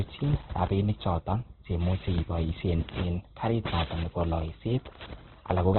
rabinik choton chemuche iboisien enkarit ab nebo loiset